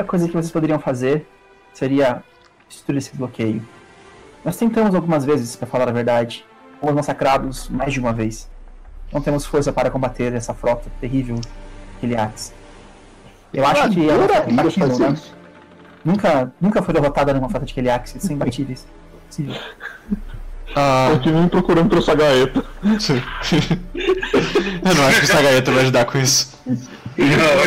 coisa que vocês poderiam fazer seria destruir esse bloqueio. Nós tentamos algumas vezes, para falar a verdade. Fomos massacrados mais de uma vez. Não temos força para combater essa frota terrível de Iliates. Eu acho que ela foi tá adoraria imbatível, fazer né? isso. Nunca, nunca foi derrotada numa frota de Keliax, são imbatíveis. Impossível. Ah. Continuem procurando pelo Sagaeta. eu não acho que o Sagaeta vai ajudar com isso. Não,